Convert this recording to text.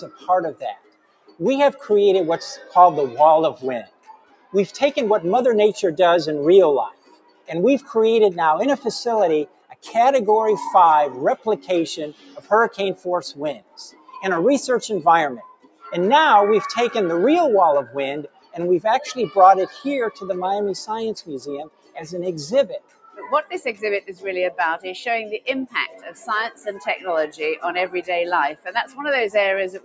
a part of that. We have created what's called the wall of wind. We've taken what Mother Nature does in real life, and we've created now in a facility a Category 5 replication of hurricane force winds in a research environment and now we've taken the real wall of wind and we've actually brought it here to the Miami Science Museum as an exhibit. What this exhibit is really about is showing the impact of science and technology on everyday life. And that's one of those areas that we